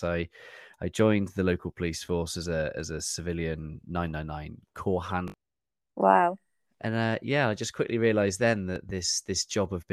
I I joined the local police force as a as a civilian 999 core hand. Wow. And uh, yeah, I just quickly realized then that this this job of